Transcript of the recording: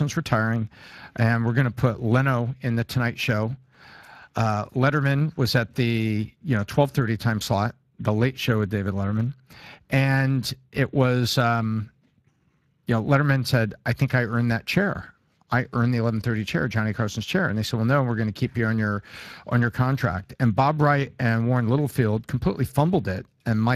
retiring, and we're going to put Leno in the Tonight Show. Uh, Letterman was at the you know twelve thirty time slot, the Late Show with David Letterman, and it was um, you know, Letterman said, I think I earned that chair. I earned the 11:30 chair, Johnny Carson's chair, and they said, "Well, no, we're going to keep you on your on your contract." And Bob Wright and Warren Littlefield completely fumbled it, and Mike